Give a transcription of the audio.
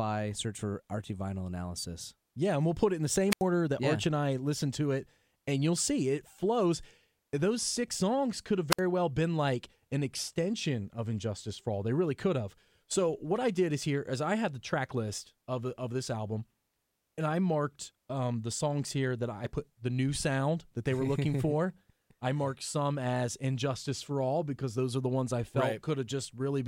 Search for RT Vinyl Analysis. Yeah, and we'll put it in the same order that yeah. Arch and I listened to it, and you'll see it flows. Those six songs could have very well been like an extension of And Justice for All. They really could have. So what I did is here is I had the track list of of this album, and I marked um, the songs here that I put the new sound that they were looking for. I marked some as And Justice for All because those are the ones I felt right. could have just really